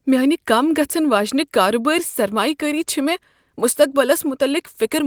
میٛانہ کم گژھن واجیٚنہ کارٕبٲرۍ سرمایہ کٲری چھےٚ مےٚ مستقبلس متعلق فکرمنٛد